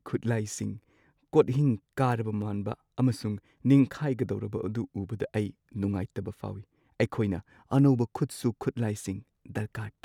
ꯈꯨꯠꯂꯥꯏꯁꯤꯡ, ꯀꯣꯠꯍꯤꯡ ꯀꯥꯔꯕ ꯃꯥꯟꯕ ꯑꯃꯁꯨꯡ ꯅꯤꯡꯈꯥꯢꯒꯗꯧꯔꯕ ꯑꯗꯨ ꯎꯕꯗ ꯑꯩ ꯅꯨꯡꯉꯥꯢꯇꯕ ꯐꯥꯎꯏ꯫ ꯑꯩꯈꯣꯏꯅ ꯑꯅꯧꯕ ꯈꯨꯠꯁꯨ ꯈꯨꯠꯂꯥꯏꯁꯤꯡ ꯗꯔꯀꯥꯔ